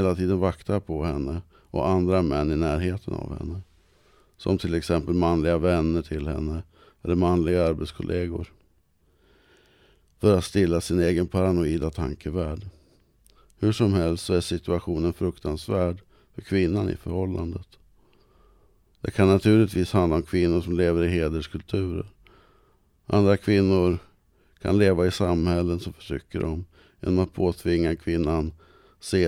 hela tiden vaktar på henne och andra män i närheten av henne. Som till exempel manliga vänner till henne eller manliga arbetskollegor. För att stilla sin egen paranoida tankevärld. Hur som helst så är situationen fruktansvärd för kvinnan i förhållandet. Det kan naturligtvis handla om kvinnor som lever i hederskulturer. Andra kvinnor kan leva i samhällen som förtrycker dem genom att påtvinga kvinnan seder